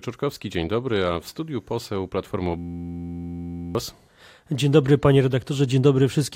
Wieczorkowski, dzień dobry, a w studiu poseł Platformy Jaros. Dzień dobry panie redaktorze, dzień dobry wszystkim